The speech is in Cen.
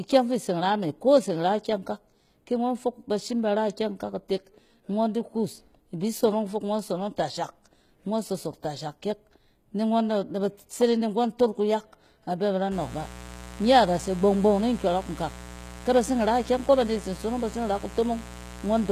ikyɛng fi itsin ra me, ko tsin ra kyɛng kak, ki ngↄn fok ba shim bar a ikyɛng kak itek, ngↄn di kus, ibi sonong fok ngↄn sonong tashak, ngↄn sosok tashak kyɛk ni ngↄn se de ni ngↄn tot kuyak na ba bɛ ba da nↄↄk ba. Nye ya da se gbong-gbong ni nkyↄrↄk inkak. Kyɛ bat sin ra kutomong, ngↄn